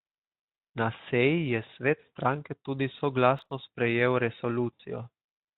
Na seji je svet stranke tudi soglasno sprejel resolucijo.